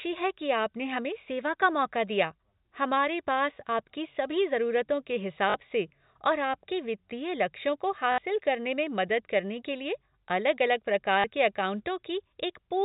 है कि आपने हमें सेवा का मौका दिया। हमारे पास आपकी सभी ज़रूरतों के हिसाब से और आपके वित्तीय लक्ष्यों को हासिल करने में मदद करने के लिए, अलग अलग प्रकार के अकाउंटों की एक